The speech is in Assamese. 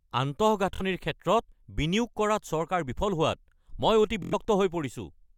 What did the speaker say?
আন্তঃগাঁথনিৰ ক্ষেত্ৰত বিনিয়োগ কৰাত চৰকাৰ বিফল হোৱাত মই অতি বিৰক্ত হৈ পৰিছোঁ।